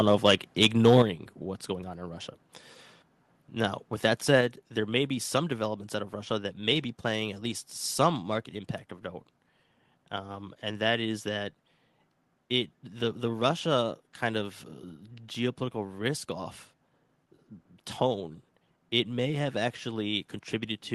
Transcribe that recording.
of like ignoring what's going on in Russia. Now, with that said, there may be some developments out of Russia that may be playing at least some market impact of note um, and that is that it the the Russia kind of uh, geopolitical risk off tone. It may have actually contributed